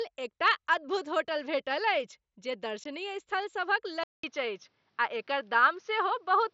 एकटा अद्भुत होटल भेटल अछि जे दर्शनीय स्थलसभक लगीच अछि आ एकर दाम सेहो बहुत